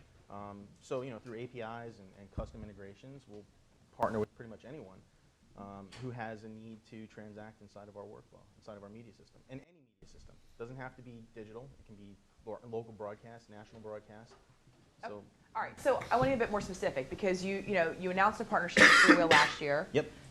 Um, so you know, through APIs and, and, custom integrations, we'll partner with pretty much anyone um, who has a need to transact inside of our workflow, inside of our media system, and any media system. It doesn't have to be digital. It can be local broadcast, national broadcast. Oh, so. Okay. All right, so I want to be a bit more specific because you, you know, you announced a partnership with Wheel last year. Yep.